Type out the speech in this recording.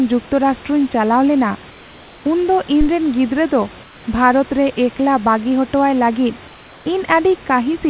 ᱡᱩᱠᱛᱚᱨᱟᱥᱴᱚᱧ ᱪᱟᱞᱟᱣ ᱞᱮᱱᱟ, ᱩᱱᱫᱚ ᱤᱧᱨᱮᱱ ᱜᱤᱫᱽᱨᱟᱹ ᱫᱚ ᱵᱷᱟᱨᱚᱛ ᱨᱮ ᱮᱠᱞᱟ ᱵᱟᱹᱜᱤ ᱦᱚᱴᱚᱣᱟᱭ ᱞᱟᱹᱜᱤᱫ ᱤᱧ ᱟᱹᱰᱤ ᱠᱟᱹᱦᱤᱥᱤᱧ